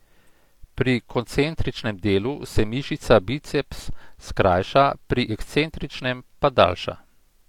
Pri koncentričnem delu se mišica biceps skrajša, pri ekscentričnem pa daljša.